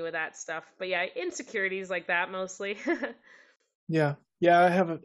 with that stuff. But yeah, insecurities like that mostly. yeah. Yeah. I have